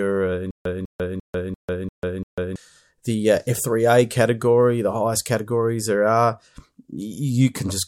you're in the uh, F3A category, the highest categories there are, you can just